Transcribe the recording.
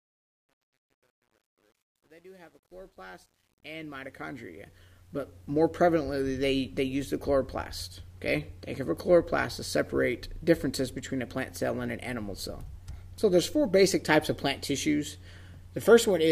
mitochondria because they have to go through respiration. So they do have a chloroplast and mitochondria, but more prevalently, they, they use the chloroplast. Okay, they give a chloroplast to separate differences between a plant cell and an animal cell. So there's four basic types of plant tissues. The first one